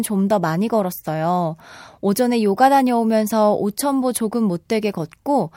좀 더 많이 걸었어요. 오전에 요가 다녀오면서 5천보 조금 못 되게 걷고